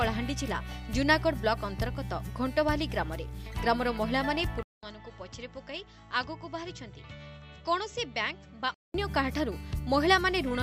কলাহাঁ জেলা জুনাগড় ব্লক অন্তর্গত ঘণ্টবাহি গ্রামে গ্রামের মহিলা মানে পুরুষ মানুষ পছরে পকাই আগক বাহারি কৌশি ব্যাঙ্ক বা অন্য কাহ ମହିଳାମାନେ ଋଣ